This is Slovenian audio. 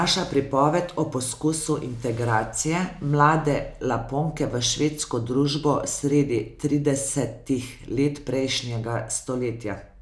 pripoved o poskusu integracije mlade Laponke v švedsko družbo sredi tridesetih let prejšnjega stoletja.